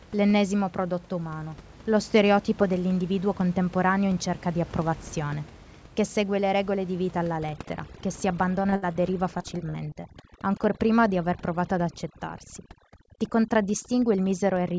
l'ennesimo prodotto umano, lo stereotipo dell'individuo contemporaneo in cerca di approvazione che segue le regole di vita alla lettera, che si abbandona alla deriva facilmente, ancor prima di aver provato ad accettarsi. Ti contraddistingue il misero e ridicolo